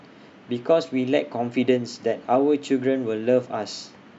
because we lack confidence that our children will love us